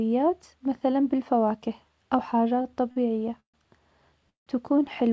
الحلويات مثلا بالفواكه أو حاجات طبيعية, تكون حلوة